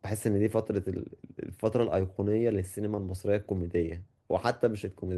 بحس ان دي فتره ال- الفتره الايقونيه للسينما المصريه الكوميديه وحتى مش الكوميديه